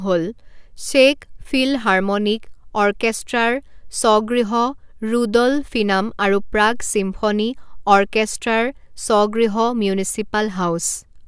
হ'ল চে'ক ফিলহাৰ্মনিক অৰ্কেষ্ট্ৰাৰ স্বগৃহ ৰুড'লফিনাম আৰু প্ৰাগ চিম্ফনী অৰ্কেষ্ট্ৰাৰ স্বগৃহ মিউনিচিপাল হাউচ।